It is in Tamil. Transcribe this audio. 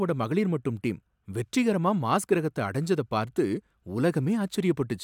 மகளிர் மட்டும் டீம் வெற்றிகரமா மார்ஸ் கிரகத்த அடஞ்சதப் பார்த்து உலகமே ஆச்சரியப்பட்டுச்சு.